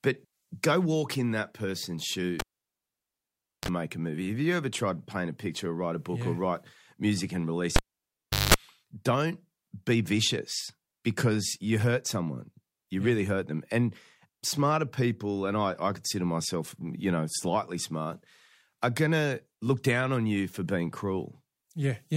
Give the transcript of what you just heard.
But go walk in that person's shoes. make a movie? Have you ever tried to paint a picture or write a book yeah. or write music and release don't be vicious because you hurt someone. You yeah. really hurt them. And smarter people, and I, I consider myself, you know, slightly smart, are going to look down on you for being cruel. Yeah, yeah,